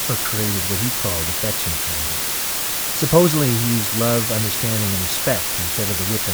created what he called affection training. Supposedly, he used love, understanding, and respect instead of the whip and